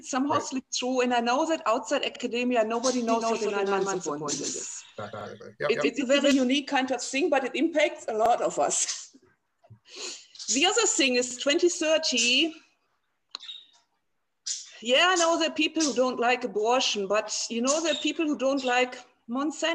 somehow right. slipped through. And I know that outside academia, nobody knows what a nine months appointment is. Exactly. Yep. It is a very unique kind of thing, but it impacts a lot of us. the other thing is 2030 yeah, I know there are people who don't like abortion, but you know, there are people who don't like Monsanto.